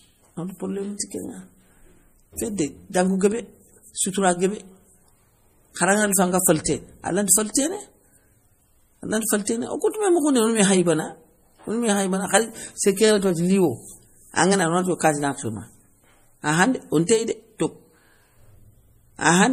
anŋe tou porlém nti kénŋa. Fédé dango guébé, soutoura guébé, khara ngana léfi anga félténé, alanta félténé, alanta félténé, okounta mé moukhoundini one mé khaybana, one mé khaybana khay sér ké ganatou nati li wo, angana ri onati yo kati dan nkhiri mane, anhan ndé ontéy dé tok anhan